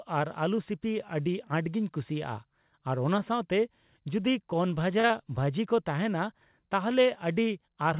ᱟᱨ ᱟᱹᱞᱩ ᱥᱤᱯᱤ ᱟᱹᱰᱤ ᱟᱴᱜᱤᱧ ᱠᱩᱥᱤᱭᱟᱜ ᱼᱟ ᱟᱨ ᱚᱱᱟ ᱥᱟᱣᱛᱮ ᱡᱚᱫᱤ ᱠᱚᱱᱚ ᱵᱷᱟᱡᱟ ᱵᱷᱟᱡᱤ ᱠᱚ ᱛᱟᱦᱮᱱᱟ ᱛᱟᱦᱚᱞᱮ ᱟᱹᱰᱤ ᱟᱨᱦᱚᱸ